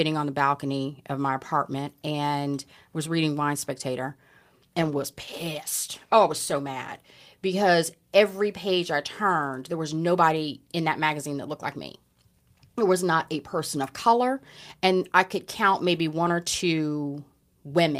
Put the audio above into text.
sitting on the balcony of my apartment and was reading wine spectator and was pissed oh i was so mad because every page i turned there was nobody in that magazine that looked like me was not a person of color, and I could count maybe one or two women